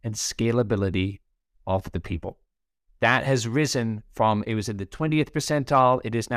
and scalability of the people. That has risen from it was in the 20th percentile, it is now